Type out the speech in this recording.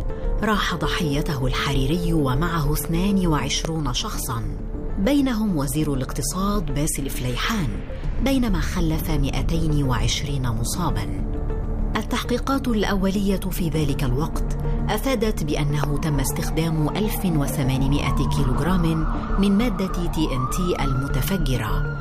راح ضحيته الحريري ومعه 22 شخصاً بينهم وزير الاقتصاد باسل فليحان بينما خلف 220 مصابا التحقيقات الأولية في ذلك الوقت أفادت بأنه تم استخدام 1800 كيلوغرام من مادة تي إن تي المتفجرة